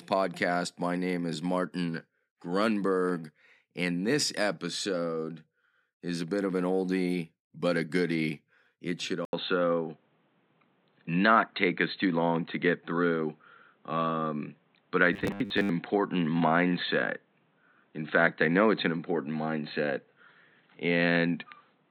podcast. My name is Martin Grunberg, and this episode is a bit of an oldie, but a goodie. It should also not take us too long to get through, um, but I think it's an important mindset. In fact, I know it's an important mindset. And